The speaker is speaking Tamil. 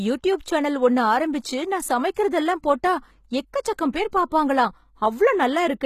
யூட்யூப் சேனல் ஒண்ண ஆரம்பிச்சு நான் சமைக்கிறதெல்லாம் போட்டா எக்கச்சக்கம் பேர் பார்ப்பாங்களாம், அவ்ளோ நல்லா இருக்குன்னு